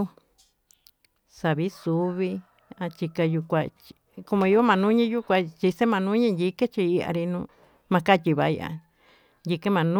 xavii xuví nachika yuu kuachí, komo yo'o mañuni yuu kuá xhixe mañuni yike'e hi he manreno kuakachi yuu kuá yike